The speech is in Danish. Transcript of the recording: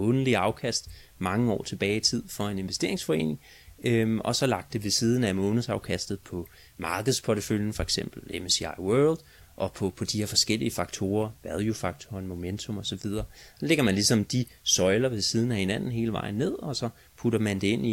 månedlig afkast mange år tilbage i tid for en investeringsforening, øhm, og så lagt det ved siden af månedsafkastet på markedsporteføljen, for eksempel MSCI World, og på, på de her forskellige faktorer, value-faktoren, momentum osv. Så lægger man ligesom de søjler ved siden af hinanden hele vejen ned, og så putter man det ind